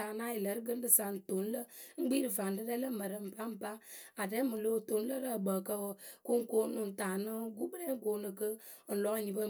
ŋ ya náa yɩrɩ lǝ rǝ gɨŋrǝ sa ŋ toŋ lǝ. ŋ́ kpii rǝ vaŋrǝ rɛ lǝ mǝrǝ ŋpaŋpa aɖɛ mɨŋ loh toŋ lǝ rǝ ǝkpǝǝkǝ wǝǝ, kɨ ŋ koonu, ŋ taanɨ gukpǝ rɛ ŋ koonu kɨ pǝ lɔ enyipǝ ŋ